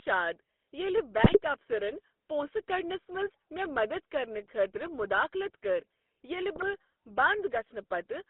شاد ییٚلہ بینک افسرن پونسہٕ كڈنس منز مےٚ مدد کرنہٕ خٲطرٕ مداخلت کٔر ییٚلہ بہٕ بند گژھنہٕ پتہٕ